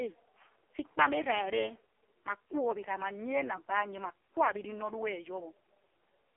reẖ sti, ikpamerare ma̱ duo̱ weh era maye na̱ ba̱ neye̱ na̱ quwo we̱ era ma̱ nye̱ na ba̱ nye ma̱ qua̱ awiri nor ruwe̱ yoṟ wor